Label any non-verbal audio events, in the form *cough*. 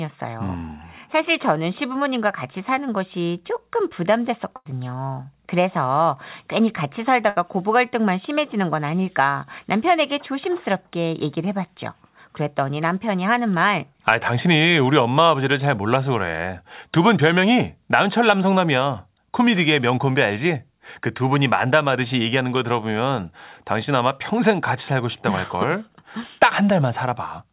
때문이었어요. 음. 사실 저는 시부모님과 같이 사는 것이 조금 부담됐었거든요. 그래서 괜히 같이 살다가 고부 갈등만 심해지는 건 아닐까 남편에게 조심스럽게 얘기를 해봤죠. 그랬더니 남편이 하는 말. 아, 당신이 우리 엄마 아버지를 잘 몰라서 그래. 두 분 별명이 남철 남성남이야. 코미디계 명콤비 알지? 그 두 분이 만담하듯이 얘기하는 거 들어보면 당신 아마 평생 같이 살고 싶다고 할걸. *laughs* 딱 한 달만 살아봐.